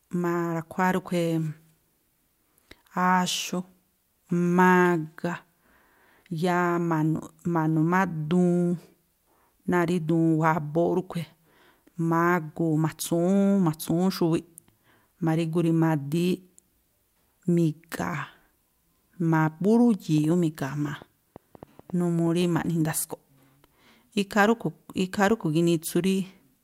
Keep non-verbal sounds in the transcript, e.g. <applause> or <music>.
Ma̱ra̱khuáá rúꞌkhui̱, áxú, mágá, yáá <unintelligible> ma̱nu̱ má duun, náa̱ rí duun wabooꞌ rúꞌkhui̱, magu̱u̱, ma̱tsu̱wúún, ma̱tsu̱wúún xuwiꞌ, ma̱rígu rimadííꞌ miga̱a̱, jma̱a púrú yi̱i̱ ú mi̱ga̱a̱ jma̱a, numuu rí ma̱ꞌni ndasko̱ꞌ, ikhaa rúꞌkhui̱, ikhaa rúꞌkhui̱ ginitsu rí